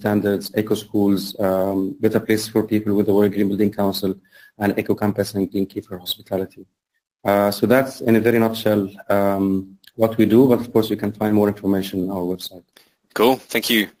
standards, eco schools, um, better places for people with the World Green Building Council, and eco campus and green key for hospitality. Uh, so that's in a very nutshell um, what we do, but of course you can find more information on our website. Cool, thank you.